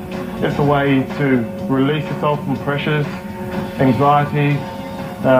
It's a way to release yourself from pressures, anxiety, uh,